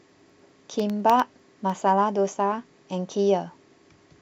Kimbap Masala Dosa and Kheer